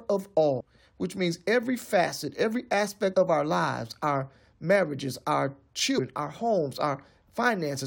of all, which means every facet, every aspect of our lives, our marriages, our children, our homes, our finances,